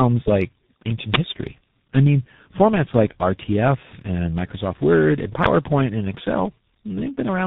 sounds like ancient history. I mean, formats like RTF and Microsoft Word and PowerPoint and Excel, they've been around